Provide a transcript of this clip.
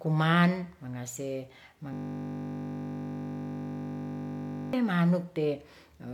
kuman mangase mangase te manuk te